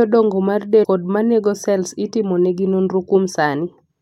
dongo mar del kod manego sels itimo negi nonro kuom sani